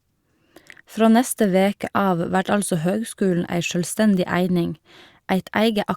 Frå neste veke av vert altså høgskulen ei sjølvstendig eining, eit eige